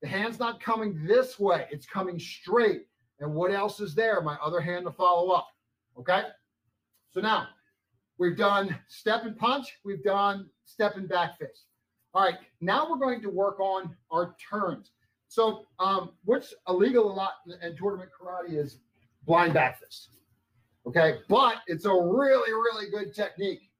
The hand's not coming this way, it's coming straight. And what else is there? My other hand to follow up. Okay, so now We've done step and punch. We've done step and back fist. All right, now we're going to work on our turns. So um, what's illegal a lot in, in tournament karate is blind back fist. Okay, but it's a really, really good technique